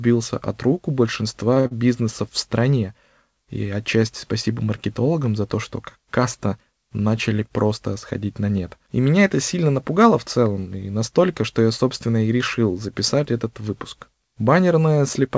отбился от рук у большинства бизнесов в стране. И отчасти спасибо маркетологам за то, что как каста начали просто сходить на нет. И меня это сильно напугало в целом, и настолько, что я, собственно, и решил записать этот выпуск. Баннерная